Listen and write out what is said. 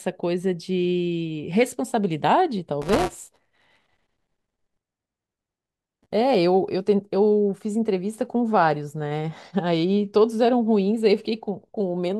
essa coisa de responsabilidade, talvez. É, eu, eu, ten- eu fiz entrevista com vários, né? Aí todos eram ruins, aí eu fiquei com, com o menos